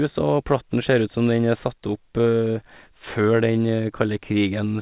hus og platten ser ut som den er satt opp før den kalde krigen